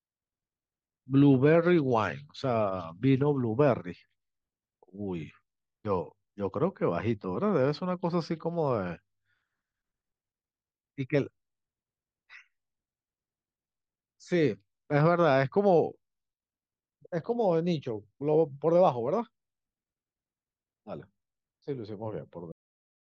Blueberry wine, o sea, vino blueberry. Uy, yo, yo creo que bajito, ¿verdad? Debe ser una cosa así como de. Y que, el- sí, es verdad, es como, es como de nicho, lo- por debajo, ¿verdad? Dale. Sí, lo hicimos bien, por